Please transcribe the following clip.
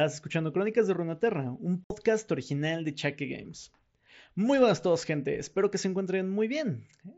escuchando Crónicas de Runaterra, un podcast original de Chaque Games. Muy buenas a todos, gente. Espero que se encuentren muy bien.